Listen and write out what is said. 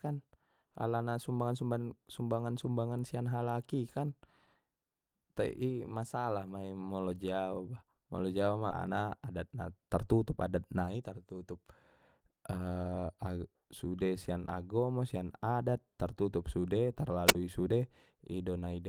kan alana sumbangan sumban-sumbangan sumbangan sian halak i kan tai ima masalah mai molo jau molo jau ma adatna tartutup adatna i tartutup sude sian agomo sian adat tar tutup sude tar lalui sude ido na